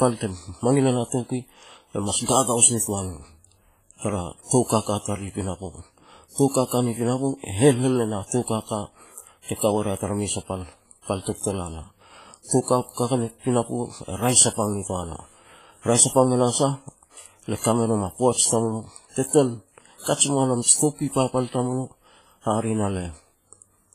nitoa no, tara tou kaka tariri pinapo. Tou kaka ni pinapo e helhel ne na tou kaka te ka wa ria tara mes a pal, pal tur tolala. Tou kaka ni pinapo e raeh sapang nitoa no. Raeh spang me na sah, le ka me nom a poaj tamulo te tuan kaj moa lo mij toukui papal tamulo hare na le